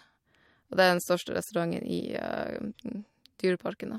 Og det er den største restauranten i dyreparken, da.